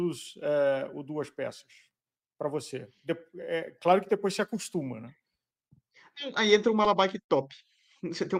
é, o duas peças para você? De é, claro que depois se acostuma, né? Aí entra o bike Top, você tem um